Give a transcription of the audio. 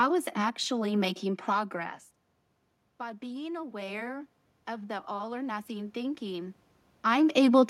I was actually making progress. By being aware of the all or nothing thinking, I'm able